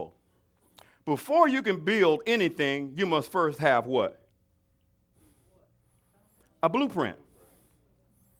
Before you can build anything, you must first have what? A blueprint.